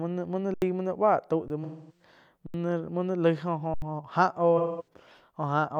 mu ni laih muh mu ni báh tau de mu mu ni laig jo áh óh- jo áh óh